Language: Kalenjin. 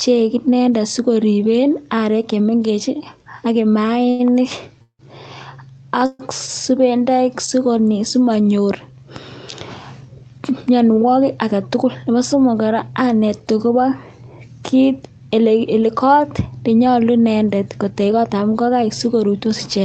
sikoribeen aarek chemengechen ak imaanik ak subenoik sikomonyor mionwogiik alak tugul. Nebo somok anet akobo koot nenyolu kotech inendet Nebo ingogaik sikoruitos